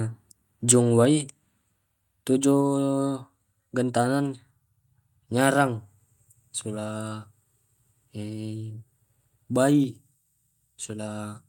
jong wai to jo gantalan nyarang, sola bai, sola